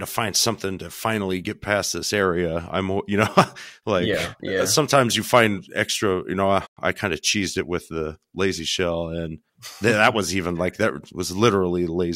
to find something to finally get past this area. I'm, you know, like yeah, uh, yeah. sometimes you find extra, you know, I, I kind of cheesed it with the lazy shell and that was even like that was literally lazy.